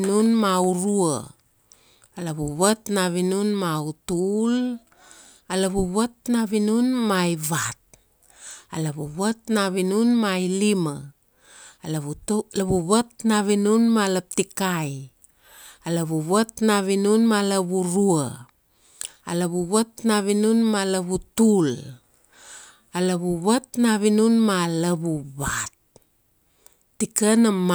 vinun ma aurua, a lavuvat na vinun ma autul, a lavuvat na vinun ma aivat, a lavuvat na vinun ma ailima, a lavutu, a lavuvat na vinun ma laptikai, a lavuvat na vinun ma lavurua, a lavuvat na vinun ma lavutul, a lavuvat na vinun ma lavuvat, tikana